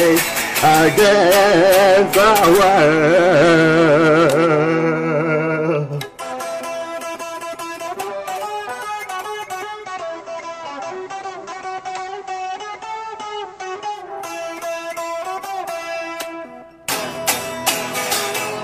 again so